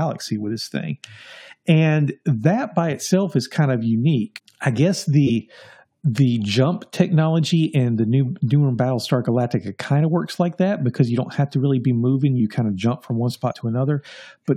galaxy with this thing, and that by itself is kind of unique. I guess the the jump technology and the new newer Battlestar Galactica kind of works like that because you don't have to really be moving. You kind of jump from one spot to another. But